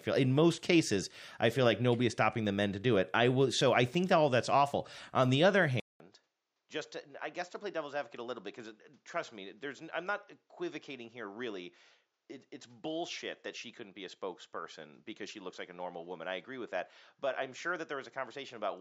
feel in most cases i feel like nobody is stopping the men to do it i will so i think that all that's awful on the other hand just to, i guess to play devil's advocate a little bit because trust me there's i'm not equivocating here really it, it's bullshit that she couldn't be a spokesperson because she looks like a normal woman. I agree with that. But I'm sure that there was a conversation about